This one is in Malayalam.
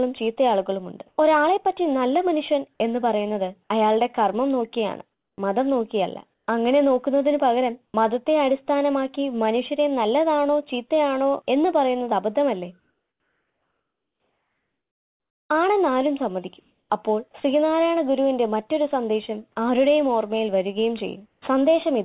ആളുകളുമുണ്ട് ഒരാളെ പറ്റി നല്ല മനുഷ്യൻ എന്ന് പറയുന്നത് അയാളുടെ കർമ്മം നോക്കിയാണ് മതം നോക്കിയല്ല അങ്ങനെ നോക്കുന്നതിന് പകരം മതത്തെ അടിസ്ഥാനമാക്കി മനുഷ്യരെ നല്ലതാണോ ചീത്തയാണോ എന്ന് പറയുന്നത് അബദ്ധമല്ലേ ആണെന്ന് ആരും സമ്മതിക്കും അപ്പോൾ ശ്രീനാരായണ ഗുരുവിന്റെ മറ്റൊരു സന്ദേശം ആരുടെയും ഓർമ്മയിൽ വരികയും ചെയ്യും സന്ദേശം